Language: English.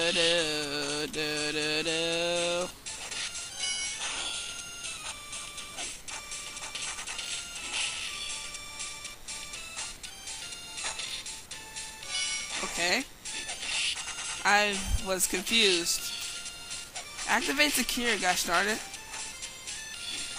do, do, do, do. Okay. I was confused. Activate Zaker, got started.